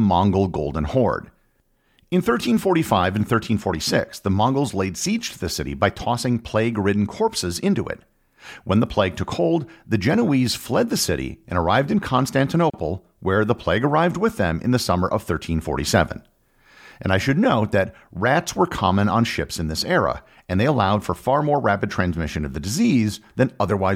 Mongol Golden Horde. In 1345 and 1346, the Mongols laid siege to the city by tossing plague ridden corpses into it. When the plague took hold, the Genoese fled the city and arrived in Constantinople, where the plague arrived with them in the summer of 1347. And I should note that rats were common on ships in this era, and they allowed for far more rapid transmission of the disease than otherwise